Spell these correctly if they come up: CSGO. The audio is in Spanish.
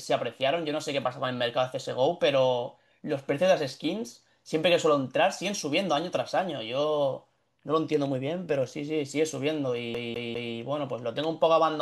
se apreciaron. Yo no sé qué pasa con el mercado CSGO, pero los precios de las skins, siempre que suelo entrar, siguen subiendo año tras año. Yo no lo entiendo muy bien, pero sí, sí, sigue subiendo y bueno, pues lo tengo un poco abandonado